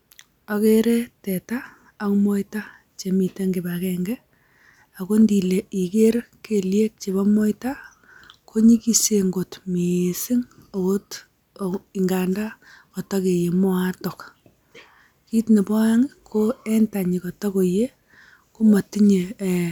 Ogere teta ak moita che miten kibagenge. Ago indile iger kelyek chebo moita ko nygisen kot mising agot ngandan kotokeiiyei moiton. Kit nebo oeng' ii, ko eng tanyi koto koiiye komotinye